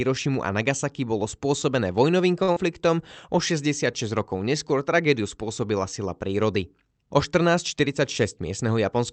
Hirošimu a Nagasaki bolo spôsobené vojnovým konfliktom, o 66 rokov neskôr tragédiu spôsobila sila prírody. O 14.46 miestneho japonského